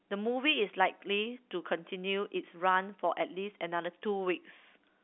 the movie is likely to continue its run for at least another two weeks